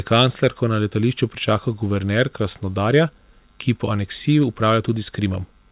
je kanclerko na letališču pričakal guverner Krasnodarja, ki po aneksiji upravlja tudi s Krimom.